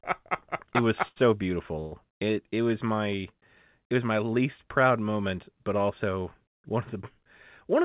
it was so beautiful. It it was my it was my least proud moment, but also one of the one